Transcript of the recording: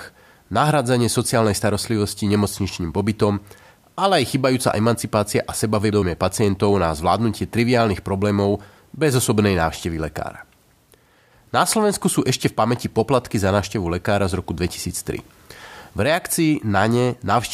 nahradzanie sociálnej starostlivosti nemocničným pobytom, ale aj chybajúca emancipácia a sebavedomie pacientov na zvládnutie triviálnych problémov bez osobnej návštevy lekára. Na Slovensku sú ešte v pamäti poplatky za návštevu lekára z roku 2003. V reakcii na ne návštevy